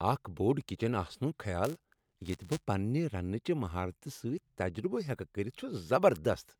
اکھ بوٚڑ کچن آسنک خیال ییٚتہ بہ پنٛنہ رنٛنہٕ چہ مہارتہ سۭتۍ تجربہٕ ہٮ۪کہٕ کٔرتھ چُھ زبردست۔